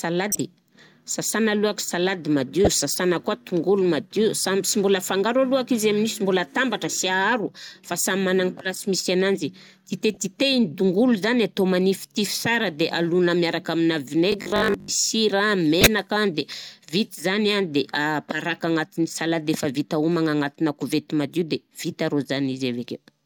salady: sasana alôhaka salady madio, sasana koà tongolo madio samby sy mbôla afangaro alôhak'izy aminy sy mbola atambatra, sy aharo fa samy managna plasy misy ananjy, titetitehigny tongolo zany atao manifitify sara de alona miaraka amina vinaigre de sira, menaka, de vita zany a de aparaka agnatiny salade efa vita homagna agnatina koveta madio de vita rô zany izy avekeo.